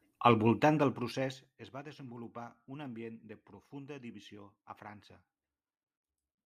Al voltant del procés es va desenvolupar un ambient de profunda divisió a França.